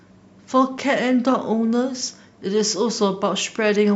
for cat and dog owners it is also about spreading